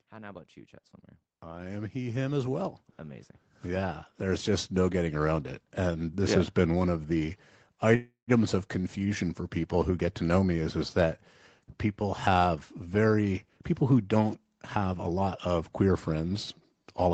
How now about you, Chad Swimmer? I am he, him as well. Amazing. Yeah, there's just no getting around it. And this yeah. has been one of the items of confusion for people who get to know me is is that people have very people who don't have a lot of queer friends all